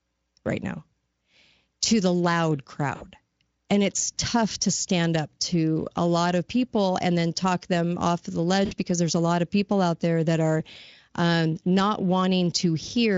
right now to the loud crowd and it's tough to stand up to a lot of people and then talk them off the ledge because there's a lot of people out there that are um, not wanting to hear